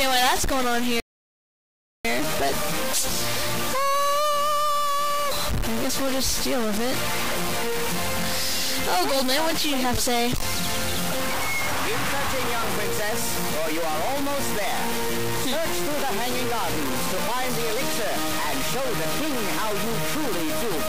why that's going on here, but... Uh, I guess we'll just deal with it. Oh, Goldman, what do you have to say? Keep searching, young princess, for you are almost there. Hmm. Search through the Hanging Gardens to find the elixir and show the king how you truly do